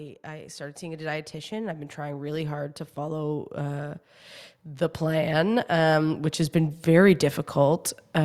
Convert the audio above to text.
I started seeing a dietitian. I've been trying really hard to follow uh, the plan, um, which has been very difficult.